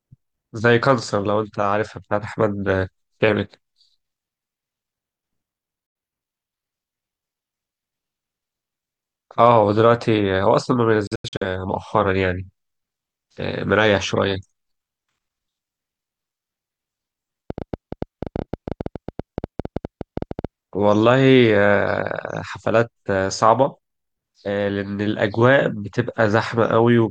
زي كانسر لو انت عارفها بتاعت احمد كامل اه هو دلوقتي هو اصلا ما بينزلش مؤخرا يعني آه، مريح شوية والله آه، حفلات آه، صعبة آه، لأن الأجواء بتبقى زحمة قوي